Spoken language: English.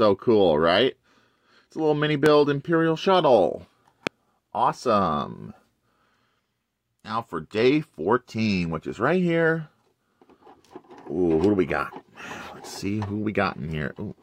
so cool, right? It's a little mini build Imperial Shuttle. Awesome now for day 14, which is right here. Ooh, who do we got? Let's see who we got in here. Ooh,